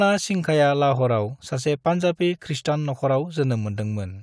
सिंघाया लाहौराव सासे पान्जाबी ख्रीष्टान नख'राव जोनोम मोन्दोंमोन